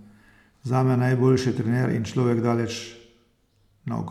zame najboljši trener in človek daleč